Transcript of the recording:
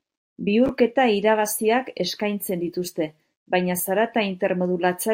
Bihurketa-irabaziak eskaintzen dituzte, baina zarata intermodulatzailea